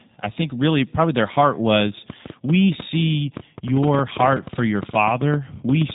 I think, really, probably their heart was, we see your heart for your father. We